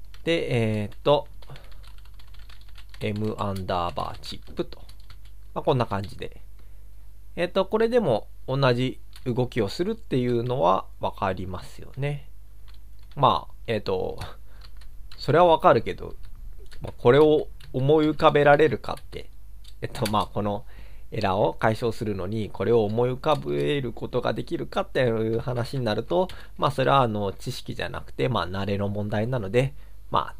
で、えー、っと、m アンダーバーチップと。まあ、こんな感じで。えっと、これでも同じ動きをするっていうのはわかりますよね。まあ、えっと、それはわかるけど、まあ、これを思い浮かべられるかって、えっと、まあ、このエラーを解消するのにこれを思い浮かべることができるかっていう話になるとまあそれはあの知識じゃなくてまあ慣れの問題なのでま